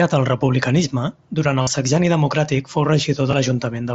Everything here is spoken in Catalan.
al republicanisme, durant el sexenni democràtic fou regidor de l'Ajuntament de